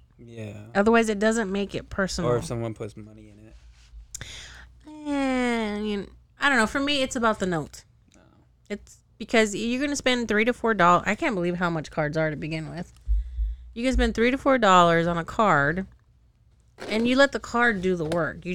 Yeah. Otherwise, it doesn't make it personal. Or if someone puts money in it. And eh, you know, I don't know. For me, it's about the note. No. It's because you're gonna spend three to four dollars. I can't believe how much cards are to begin with. You can spend three to four dollars on a card, and you let the card do the work. You